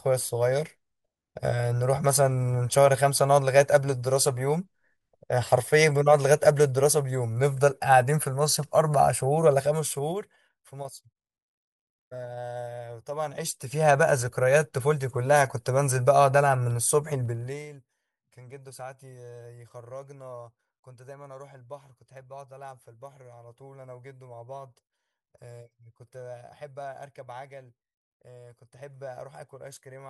الصغير آه، نروح مثلا شهر خمسة نقعد لغاية قبل الدراسة بيوم آه، حرفيا بنقعد لغايه قبل الدراسه بيوم نفضل قاعدين في المصيف اربع شهور ولا خمس شهور في مصر ف- طبعا عشت فيها بقى ذكريات طفولتي كلها كنت بنزل بقى اقعد العب من الصبح بالليل كان جده ساعات ي- يخرجنا كنت دايما اروح البحر كنت احب اقعد العب في البحر على طول انا وجده مع بعض آه، كنت احب اركب عجل آه، كنت احب اروح اكل ايس كريم